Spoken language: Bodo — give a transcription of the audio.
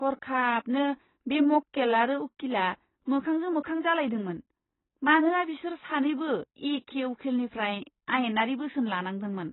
हरखाबनो, बे मक्केल आरो उखिलआ मोखांजों मोखां जालायदोंमोन, मानोना बिसोर सानैबो एखे उखिलनिफ्राय आयेनारि बोसोन लानांदोंमोन!